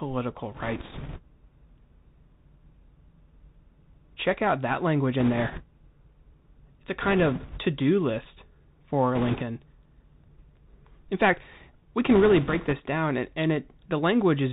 political rights. Check out that language in there. It's a kind of to do list for Lincoln. In fact, we can really break this down, and, and it, the language is